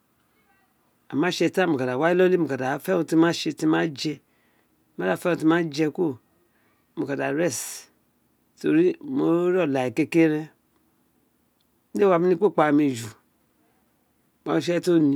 moghas arin or ítse amer da wa ní loli mo lan da fe urun temi wá mo ma da fè, urun temr wa jé kuro mȯ ka da tori mo re olare ke ke kè re rén me wa nemt pospo a tro da gba mu